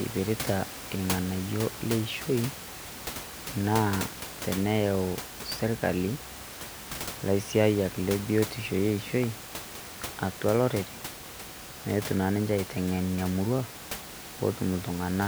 oipirrta ilng'anayio leishoi, naa teneyau sirkali laisiyaak le biotisho eishoi atua lorere meetu naa ninchee aiteng'ene nia murrua poo otum ltung'anak